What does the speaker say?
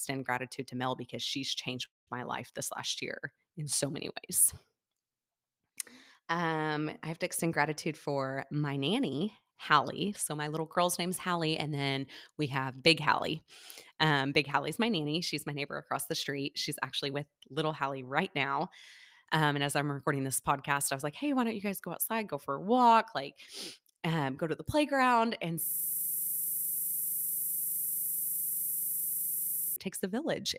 extend gratitude to Mel because she's changed my life this last year in so many ways. Um, I have to extend gratitude for my nanny, Hallie. So my little girl's name's Hallie, and then we have Big Hallie. Um, Big Hallie's my nanny. She's my neighbor across the street. She's actually with little Hallie right now. Um, and as I'm recording this podcast, I was like, hey, why don't you guys go outside, go for a walk, like um, go to the playground. And it takes a village